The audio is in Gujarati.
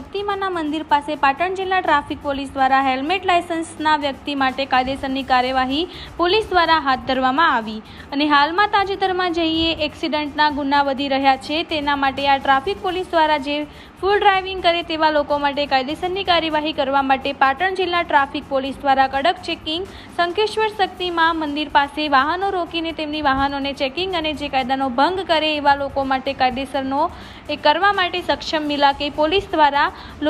શક્તિમાના મંદિર પાસે પાટણ જિલ્લા ટ્રાફિક પોલીસ દ્વારા હેલ્મેટ લાયસન્સના વ્યક્તિ માટે કાયદેસરની કાર્યવાહી પોલીસ દ્વારા હાથ ધરવામાં આવી અને હાલમાં તાજેતરમાં જઈએ એક્સિડન્ટના ગુના વધી રહ્યા છે તેના માટે આ ટ્રાફિક પોલીસ દ્વારા જે ફૂલ ડ્રાઇવિંગ કરે તેવા લોકો માટે કાયદેસરની કાર્યવાહી કરવા માટે પાટણ જિલ્લા ટ્રાફિક પોલીસ દ્વારા કડક ચેકિંગ શંખેશ્વર શક્તિમાં મંદિર પાસે વાહનો રોકીને તેમની વાહનોને ચેકિંગ અને જે કાયદાનો ભંગ કરે એવા લોકો માટે કાયદેસરનો એ કરવા માટે સક્ષમ મિલાકે પોલીસ દ્વારા